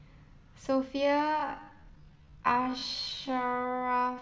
Sofea Asharaff